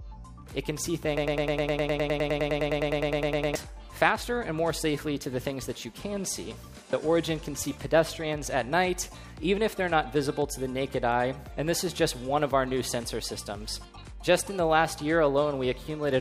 It can see things faster and more safely to the things that you can see. The Origin can see pedestrians at night, even if they're not visible to the naked eye, and this is just one of our new sensor systems. Just in the last year alone, we accumulated